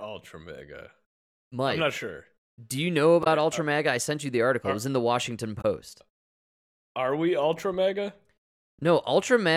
Ultra Mega. Mike, I'm not sure. Do you know about Ultra Mega? I sent you the article. It was in the Washington Post. Are we Ultra Mega? No, Ultra